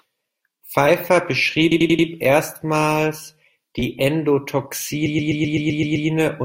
Pfeiffer beschrieb erstmals die Endotoxine